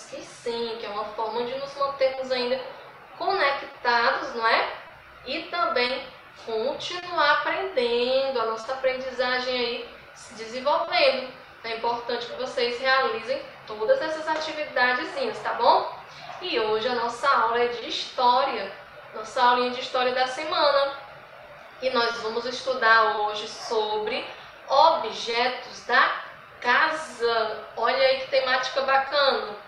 que sim, que é uma forma de nos mantermos ainda conectados, não é? E também continuar aprendendo, a nossa aprendizagem aí se desenvolvendo. É importante que vocês realizem todas essas atividades, tá bom? E hoje a nossa aula é de história, nossa aulinha de história da semana. E nós vamos estudar hoje sobre objetos da casa. Olha aí que temática bacana.